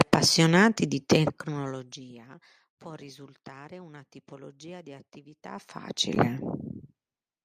appassionati di tecnologia può risultare una tipologia di attività facile.